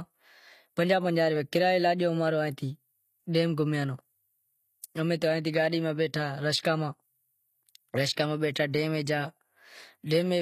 پنجاہ پنجاہ روپیا کرایو لاگو، ڈیم میں